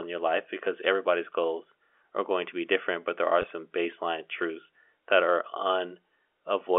in your life because everybody's goals are going to be different, but there are some baseline truths that are